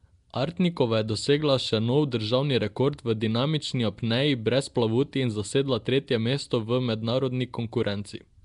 Artnikova je dosegla še nov državni rekord v dinamični apneji brez plavuti in zasedla tretje mesto v mednarodni konkurenci.